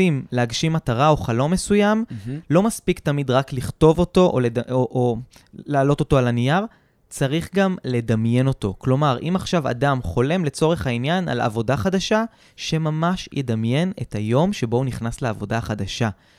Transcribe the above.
להגשים מטרה או חלום מסוים, mm-hmm. לא מספיק תמיד רק לכתוב אותו או, לד... או, או להעלות אותו על הנייר, צריך גם לדמיין אותו. כלומר, אם עכשיו אדם חולם לצורך העניין על עבודה חדשה, שממש ידמיין את היום שבו הוא נכנס לעבודה החדשה.